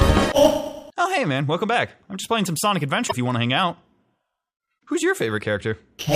Hey man, welcome back. I'm just playing some Sonic Adventure if you want to hang out. Who's your favorite character?